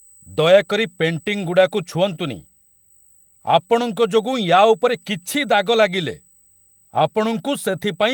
ଦୟାକରି ପେଣ୍ଟିଂଗୁଡ଼ାକୁ ଛୁଅଁନ୍ତୁନି! ଆପଣଙ୍କ ଯୋଗୁଁ ୟା' ଉପରେ କିଛି ଦାଗ ଲାଗିଲେ, ଆପଣଙ୍କୁ ସେଥିପାଇଁ